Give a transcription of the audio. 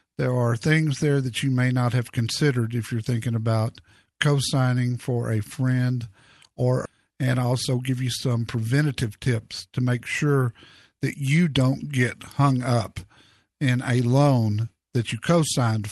There are things there that you may not have considered if you're thinking about co signing for a friend or And I also give you some preventative tips to make sure that you don't get hung up in a loan that you co signed